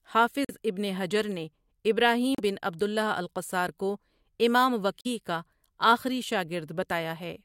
حافظ ابن حجرؒ نے ابراہیم بن عبداللہ القصار کو امام وکیعؒ کا آخری شاگرد بتایا ہے ۔